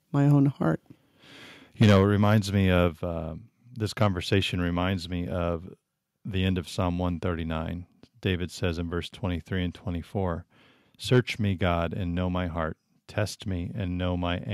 my own heart? You know, it reminds me of uh, this conversation, reminds me of the end of Psalm 139. David says in verse 23 and 24 Search me, God, and know my heart. Test me and know my